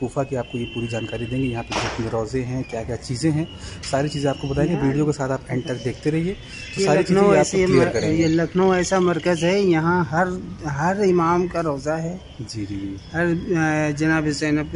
कोफ़ा की आपको ये पूरी जानकारी देंगे यहाँ पे कितने रोज़े हैं क्या क्या चीज़ें हैं सारी चीज़ें आपको बताएंगे वीडियो के साथ आप एंड तक देखते रहिए तो सारी चीज़ें ऐसे ये लखनऊ ऐसा मरकज़ है यहाँ हर हर इमाम का रोज़ा है जी जी हर जनाब जैनब